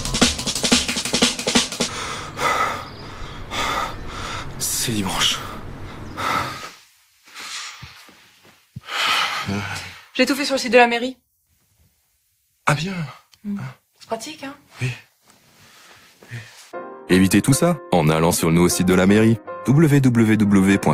C'est dimanche. J'ai tout fait sur le site de la mairie. Ah bien hmm. ah. C'est pratique, hein oui. Évitez tout ça en allant sur le nouveau site de la mairie